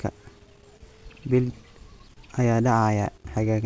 Belgian ayaa dhacaya xagaagan.